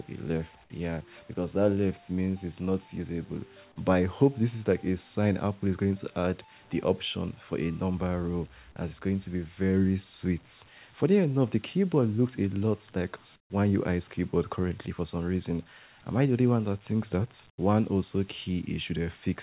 the left yeah because that left means it's not usable but i hope this is like a sign apple is going to add the option for a number row as it's going to be very sweet funny enough the keyboard looks a lot like one UI's keyboard currently for some reason. Am I the only one that thinks that? One also key issue they fixed